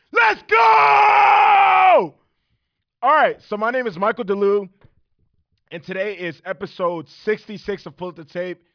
right, so my name is Michael Delu, and today is episode 66 of Pull the Tape.